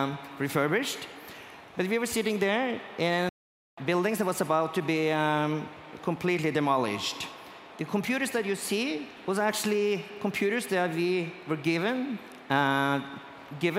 refurbished. But we were sitting there in buildings that was about to be um, completely demolished. The computers that you see was actually computers that we were given, uh, given